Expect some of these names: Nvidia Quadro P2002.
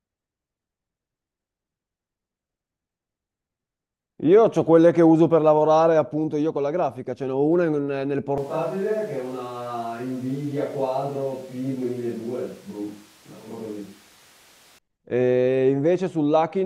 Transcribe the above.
Io ho quelle che uso per lavorare appunto io con la grafica, ce n'ho una in- nel portatile che è una Nvidia Quadro P2002, boh, una roba così. E invece